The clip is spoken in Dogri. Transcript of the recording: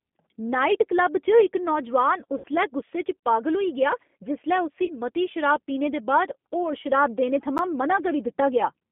नाइट क्लब च इक्क नौजोआन उसलै गुस्से च पागल होई गेआ जिसलै उस्सी मती शराब पीने दे बाद होर शराब देने थमां मना करी दित्ता गेआ।